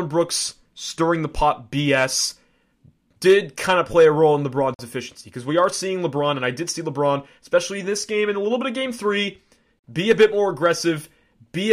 Brooks stirring the pot BS did kind of play a role in LeBron's efficiency because we are seeing LeBron, and I did see LeBron, especially in this game and a little bit of game three, be a bit more aggressive, be